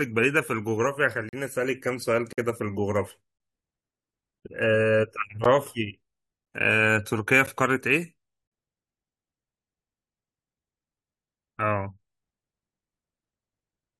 بليدة في الجغرافيا خليني اسالك كام سؤال كده في الجغرافيا أه تعرفي أه تركيا في قارة ايه؟ اه